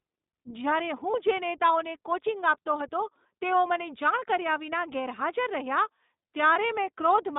જ્યારે હું જે નેતાઓને કોચિંગ આપતો હતો તેઓ મને જાણ કર્યા વિના ગેરહાજર રહ્યા ત્યારે મેં ક્રોધમાં